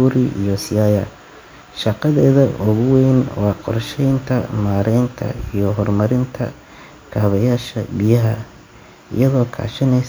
iyo Siaya. Shaqadeeda ugu weyn waa qorsheynta, maareynta iyo horumarinta kaabayaasha biyaha iyadoo kaashaneysa